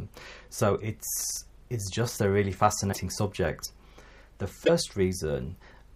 So it's it's just a really fascinating subject. The first reason